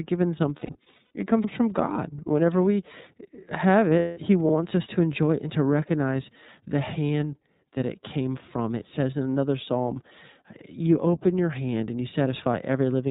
given something. It comes from God. Whenever we have it, he wants us to enjoy it and to recognize the hand that it came from. It says in another psalm, You open your hand and you satisfy every living